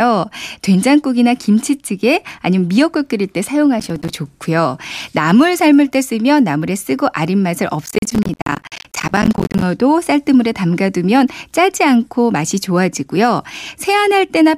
된장국이나 김치찌개 아니면 미역국 끓일 때 사용하셔도 좋고요. 나물 삶을 때 쓰면 나물에 쓰고 아린 맛을 없애줍니다. 자반 고등어도 쌀뜨물에 담가두면 짜지 않고 맛이 좋아지고요. 세안할 때나